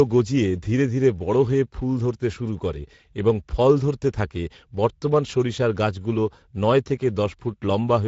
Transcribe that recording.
গজিয়ে ধীরে ধীরে বড় হয়ে ফুল ধরতে শুরু করে এবং ফল ধরতে থাকে। বর্তমান সরিষার গাছগুলো নয় থেকে দশ ফুট লম্বা